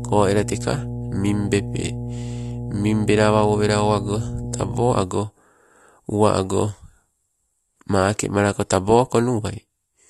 ko ela teka minbepe. Minbela awa owela oh ago tabo uwa ago uwa ago makemalako tabo konnuai,